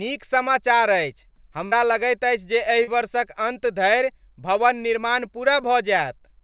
नीक समाचार अछि, हमरा लगैत अछि जे एहि वर्षक अन्त धरि भवन निर्माण पूरा भऽ जाएत।